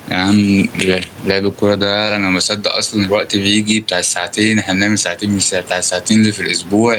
يا عم لا- لعب الكورة ده أنا ما بصدق أصلا الوقت بيجي بتاع الساعتين إحنا بنعمل ساعتين من الساعة بتاع الساعتين اللي في الأسبوع